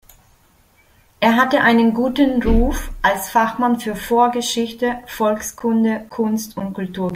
Er hatte einen guten Ruf als Fachmann für Vorgeschichte, Volkskunde, Kunst- und